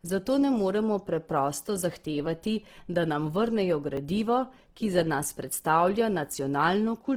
Zato ne moremo preprosto zahtevati, da nam vrnejo gradivo, ki za nas predstavlja nacionalno